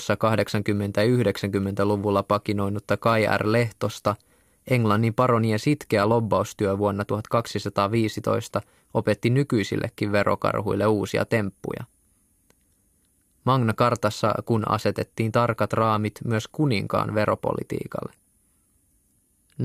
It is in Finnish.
80-90-luvulla pakinoinutta Kai R. Lehtosta, Englannin paronien sitkeä lobbaustyö vuonna 1215 opetti nykyisillekin verokarhuille uusia temppuja. Magna Kartassa kun asetettiin tarkat raamit myös kuninkaan veropolitiikalle.